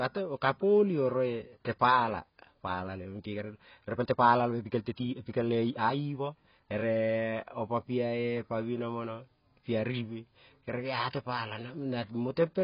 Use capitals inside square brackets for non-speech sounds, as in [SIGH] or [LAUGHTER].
[HESITATION] ka poli oroe te pala [UNINTELLIGIBLE] mute gerel repel te palalve pikel [HESITATION] a iva, ere apa piae pavena muna pia rilve kerel gea te pala [HESITATION] mo teng